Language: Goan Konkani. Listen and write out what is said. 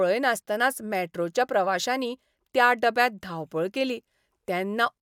पळयनासतनाच मेट्रोच्या प्रवाश्यांनी त्या डब्यांत धांवपळ केली तेन्ना